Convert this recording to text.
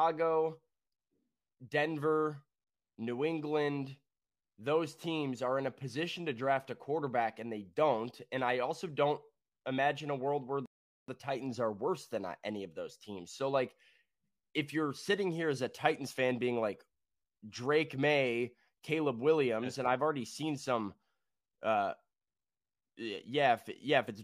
Chicago, Denver, New England, those teams are in a position to draft a quarterback and they don't. And I also don't imagine a world where the Titans are worse than any of those teams. So, like, if you're sitting here as a Titans fan being like Drake Maye, Caleb Williams, and I've already seen some uh, Eh, yeah, if, yeah, if it's